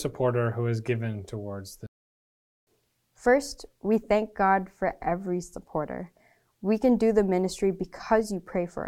supporter who is given towards this First, we thank God for every supporter. We can do the ministry because you pray for